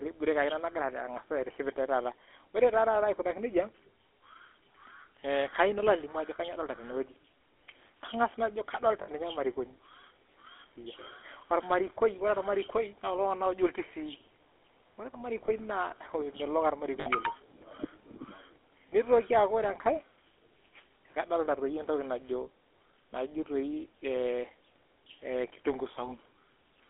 cs[break]cs ake ina nang'asa aitiship intae taata, ore taa taata ikunaki nejia, eee kayeu nalo alimu ajo kanyio adolita tene weji, kang'as najo kadolita ninye ilmarikoni, iya , olmarikoi ore olmarikoi naa kulo loojo iltung'ana iltisii, ore olmarikoi naa ehe, emelok olmarikoi oleng', nitoki aku ore enkae, kaadolta naa entoki najo naji toi eee, kitunguu saumu,